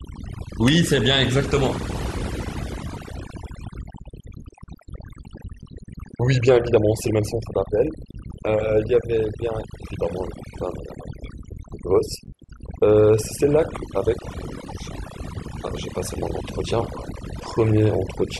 Oui, c'est bien, exactement. Oui, bien évidemment, c'est le même centre d'appel. Euh, Il y avait bien évidemment une femme un peu grosse. Euh, c'est celle-là que- avec euh, j'ai ah, j'ai passé mon entretien, mon premier entretien